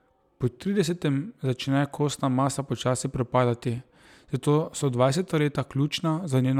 Po tridesetem začne kostna masa počasi propadati, zato so dvajseta leta ključna za njeno